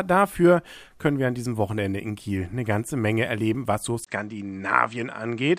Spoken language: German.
dafür können wir an diesem Wochenende in Kiel eine ganze Menge erleben, was so Skandinavien angeht.